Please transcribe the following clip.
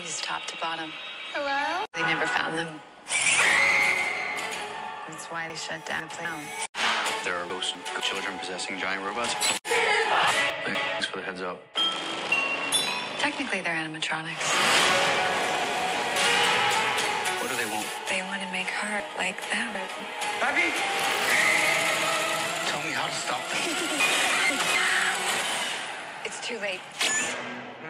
top to bottom. Hello? They never found them. That's why the place shut down. There are ghost children possessing giant robots. Thanks for the heads up. Technically, they're animatronics. What do they want? They want to make her like them. Abby! Tell me how to stop too late. go!